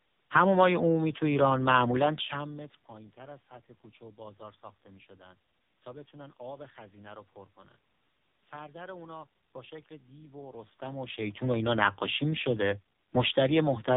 همومای عمومی تو ایران معمولا چند متر پایینتر از سطح کوچه و بازار ساخته می شدن تا بتونن آب خزینه رو پر کنن سردر اونا با شکل دیو و رستم و شیطون و اینا نقاشی می شده. مشتری محترم